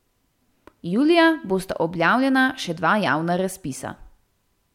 Julija bosta objavljena še dva javna razpisa.